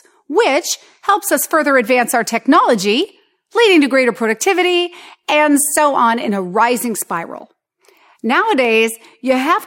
which helps us further advance our technology, leading to greater productivity, and so on in a rising spiral. Nowadays, you have